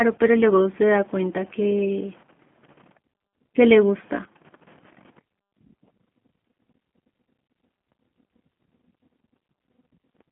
pero luego se da cuenta que, que le gusta.